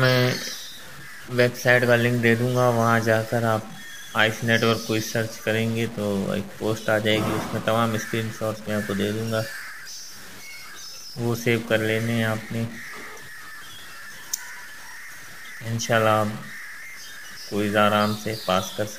मैं वेबसाइट का लिंक दे दूंगा वहाँ जाकर आप आइस नेटवर्क को सर्च करेंगे तो एक पोस्ट आ जाएगी उसमें तमाम स्क्रीन शॉट्स मैं आपको दे दूँगा वो सेव कर लेने आपने इनशाला आप कोई आराम से पास कर